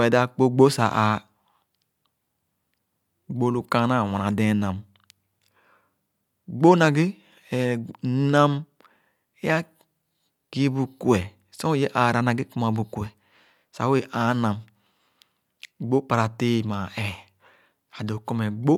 wee dãp kpo gbó sa ãã. Gbó lu kaana anwãnã dèn nam. Gbó na ghẽ, ẽẽ nam ẽ-a kii bu kueh sor õ ye ããra na ghé kumabu kueh sa wee ããn nam. Gbó paratèè mãã ẽẽ ã dõõ kɔ me gbó